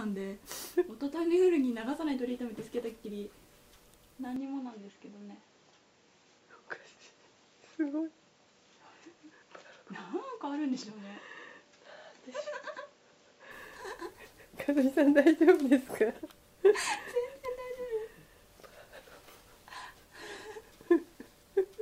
んで一昨日の夜に流さないとり炒めてつけたっきり何もなんですけどねおかしいすごいなんかあるんでしょうねかずみさん大丈夫ですか